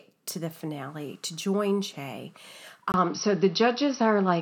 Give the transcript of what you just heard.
it to the finale to join Che. Um, so the judges are like